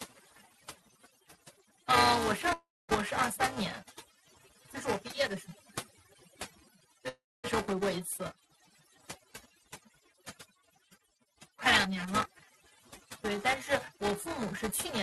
嗯，我上国是二三年，就是我毕业的时候。对，时候回过一次，快两年了。对，但是我父母是去年